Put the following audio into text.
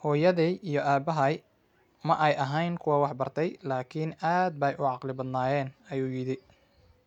Hooyaday iyo aabahay ma ay ahayn kuwa wax bartay, laakiin aad bay u caqli badnaayeen, ayuu yidhi.